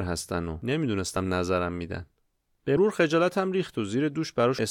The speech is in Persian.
هستن و نمیدونستم نظرم میدن به مرور خجالتم ریخت و زیر دوش براشون